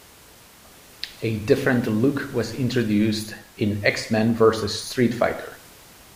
A different look was introduced in "X-Men versus Street Fighter".